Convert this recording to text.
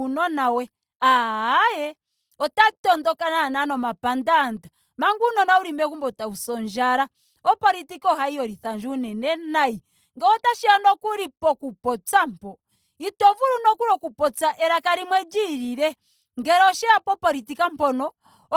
uunona we. Aayee ota tondoka naana nomapandanda manga uunona wuli megumbo tau si ondjala. Opolitika ohayi yolithandje unene nayi. Ngele otashiya nokuli poku popya mpo. ito vulu nokuli oku popya elaka limwe liilile ngele osheya popolitika mpono.